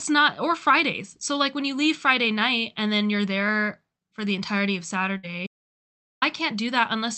not or Fridays. So like when you leave Friday night and then you're there for the entirety of Saturday, I can't do that unless